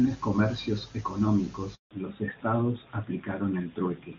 comercios económicos los estados aplicaron el trueque.